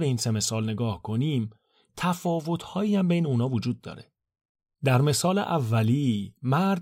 به این سه مثال نگاه کنیم تفاوت هم بین اونا وجود داره در مثال اولی مرد